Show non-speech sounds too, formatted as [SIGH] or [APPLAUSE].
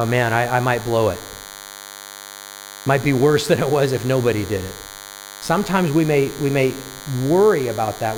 man, I, I might blow it. Might be worse [LAUGHS] than it was if nobody did it. Sometimes we may, we may worry about that.